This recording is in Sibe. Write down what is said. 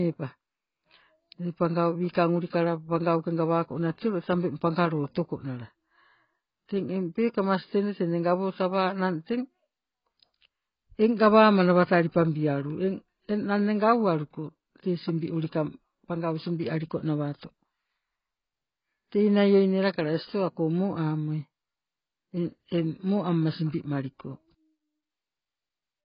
tee pangau wikang ulikala pangauke gawakonna tee ule tambeng pangalo otokonala. Teng eng peekamas tenetene gawotawanang teng eng gawamanawa talipambialu eng nanne gauwaluko tee simbi ulikang pangau simbi aliko nawato, tei nai oi nelakalai stoako moamoi eng moamma simbimaliko.